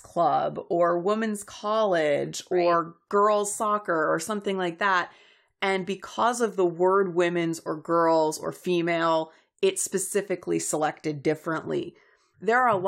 club or women's college right. or girls soccer or something like that. And because of the word women's or girls or female, it's specifically selected differently. There are a